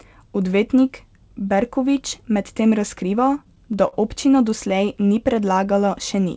Odvetnik Berkovič medtem razkriva, da občina doslej ni predlagala še